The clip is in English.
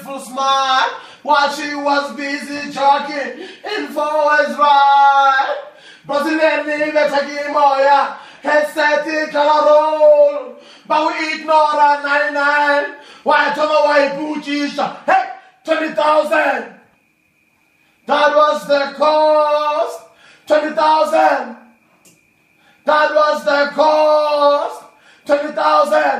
smile while she was busy talking in Forest Ride. Brazilian name Moya has set it on a roll, but we ignore a 99. Why Toma Waipuchisha? Hey, 20,000. That was the cost. 20,000. That was the cost. 20,000.